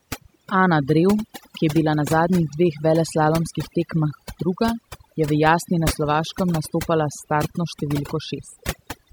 Ana Drev, ki je bila na zadnjih dveh veleslalomskih tekmah druga, je v Jasni na Slovaškem nastopala s startno številko šest.